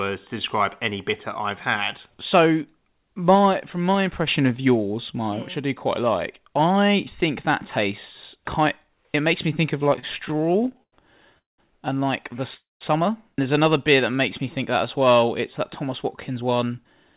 words to describe any bitter I've had. So, my from my impression of yours, my which I mm. do quite like, I think that tastes quite. It makes me think of like straw, and like the summer. There's another beer that makes me think that as well. It's that Thomas Watkins one,